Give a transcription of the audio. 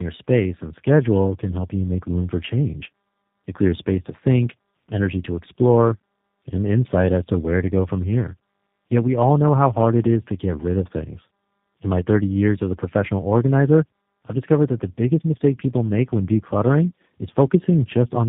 your space and schedule can help you make room for change. It clears space to think, energy to explore, and insight as to where to go from here. Yet we all know how hard it is to get rid of things. In my 30 years as a professional organizer, I've discovered that the biggest mistake people make when decluttering is focusing just on